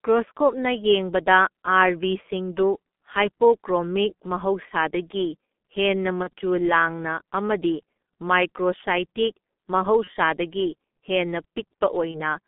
ꯃꯥꯢꯀ꯭ꯔꯣꯁꯀꯣꯞꯅ ꯌꯦꯡꯕꯗ R B ꯁꯤꯡꯗꯨ hypochromic ꯃꯍꯧꯁꯥꯗꯒꯤ ꯍꯦꯟꯅ ꯃꯆꯨ ꯂꯥꯡꯅ ꯑꯃꯗꯤ ꯃꯥꯢꯀ꯭ꯔꯣꯁꯥꯢꯇꯤꯛ ꯃꯍꯧꯁꯥꯗꯒꯤ ꯍꯦꯟꯅ ꯄꯤꯛꯄ ꯑꯣꯢꯅ